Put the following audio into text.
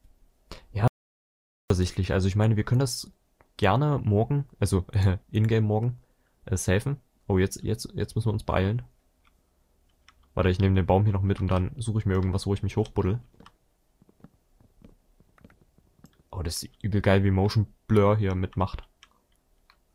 Ja, unübersichtlich. Also ich meine, wir können das gerne morgen, also äh, in-game morgen, äh, safen. Oh, jetzt, jetzt, jetzt müssen wir uns beeilen. Warte, ich nehme den Baum hier noch mit und dann suche ich mir irgendwas, wo ich mich hochbuddel. Oh, das ist übel geil, wie Motion Blur hier mitmacht.